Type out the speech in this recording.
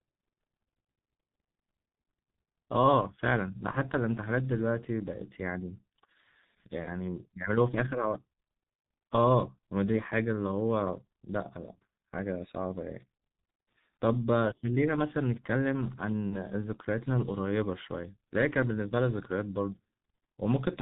اه فعلا ده حتى الامتحانات دلوقتي بقت يعني يعني بيعملوها في اخر أو- اه ما دي حاجة اللي هو لا لا حاجة صعبة يعني طب آه، خلينا مثلا نتكلم عن ذكرياتنا القريبة شوية اللي هي كان بالنسبة لي ذكريات برضه وممكن